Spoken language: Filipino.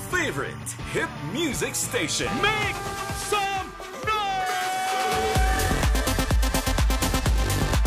favorite hip music station. Make